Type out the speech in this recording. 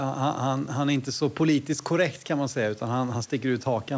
han, han, han, är inte så politiskt korrekt kan man säga, utan han, han sticker ut hakan